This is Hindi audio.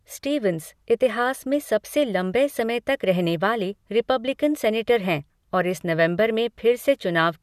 स्टीवंस, इतिहास में सबसे लंबे समय तक रहने वाले रिपब्लिकन सीनेटर हैं और इस नवंबर में फिर से चुनाव